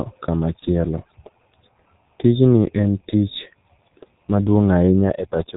kama chielo. Tijni en tich maduong' ahinya e pacho